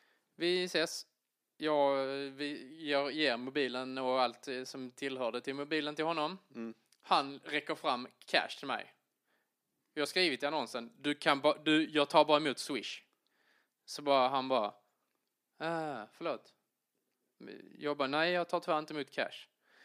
vi ses. Jag, vi, jag ger mobilen och allt eh, som tillhörde till mobilen till honom. Mm. Han räcker fram cash till mig. Jag har skrivit i annonsen, du kan ba, du, jag tar bara emot swish. Så bara han bara, ah, förlåt. Jag bara, nej jag tar tyvärr inte emot cash.